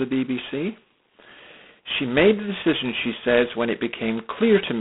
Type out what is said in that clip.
the BBC. She made the decision, she says, when it became clear to